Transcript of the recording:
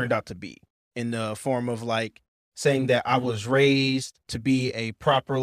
out to be in the form of like saying that I was raised to be a proper